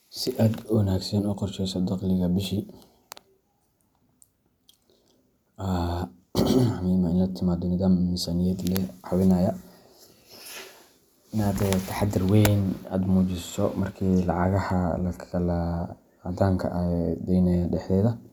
Si aad si wanaagsan u qorsheysato dakhligaaga bishii, waa muhiim inaad la timaado nidaam miisaaniyad leh oo kaa caawinaya inaad xakameyso kharashaadka,